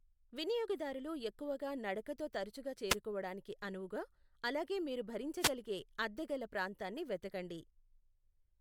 వినియోగదారులు ఎక్కువగా నడకతో తరచుగా చేరుకోవడానికి అనువుగా, అలాగే మీరు భరించగలిగే అద్దె గల ప్రాంతాన్ని వెతకండి.